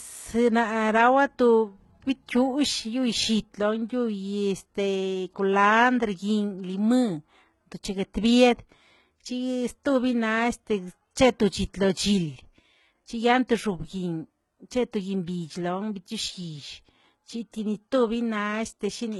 naraꞌwatu witiushh yiullitlon yoyi este kulandr yinꞌ limaən, teguechbye chi stobinaꞌ este chet to chit lo chil, chiyantə xobyinꞌ cheto yinꞌ bichlon bchishyill chitintobinaꞌ este shinꞌ